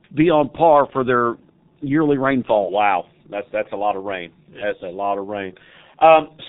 be on par for their yearly rainfall. Wow, that's that's a lot of rain. Yes. That's a lot of rain. Um, so